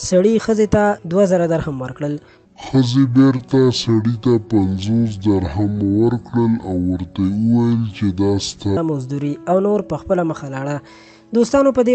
سړي ښځې ته دوه زره درهم ورکړل خزی بیرته سړی ته 50 درهم ورکړل او ورته وویل چې دا ستا مزدوري او نور په خپل مخ لاړه دوستانو په دې